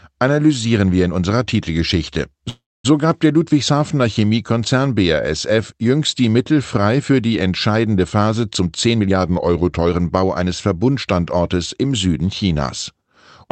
analysieren wir in unserer Titelgeschichte. So gab der Ludwigshafener Chemiekonzern BASF jüngst die Mittel frei für die entscheidende Phase zum 10 Milliarden Euro teuren Bau eines Verbundstandortes im Süden Chinas